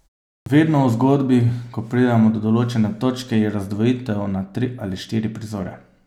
Vedno v zgodbi, ko pridemo do določene točke, je razdvojitev na tri ali štiri prizore.